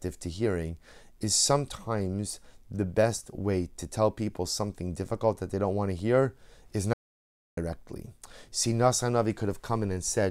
to hearing, is sometimes the best way to tell people something difficult that they don't want to hear is not directly. See, Nasanavi could have come in and said,